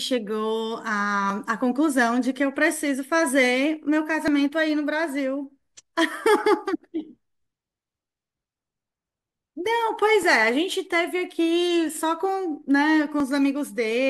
chegou à, à conclusão de que eu preciso fazer meu casamento aí no Brasil. Não, pois é, a gente teve aqui só com, né, com os amigos dele,